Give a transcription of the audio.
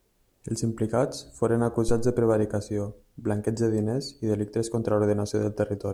Els implicats foren acusats de prevaricació, blanqueig de diners i delictes contra l'ordenació del territori.